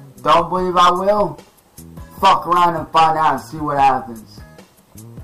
Don't believe I will? Fuck around and find out and see what happens.